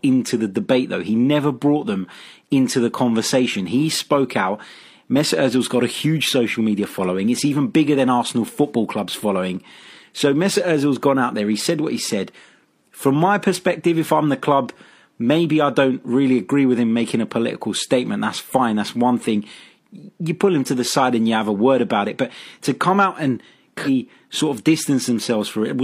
into the debate, though. He never brought them into the conversation. He spoke out. Mesut Ozil's got a huge social media following. It's even bigger than Arsenal Football Club's following. So Mesut Ozil's gone out there. He said what he said. From my perspective, if I'm the club, maybe I don't really agree with him making a political statement. That's fine. That's one thing. You pull him to the side and you have a word about it. But to come out and clearly sort of distanced themselves from it. It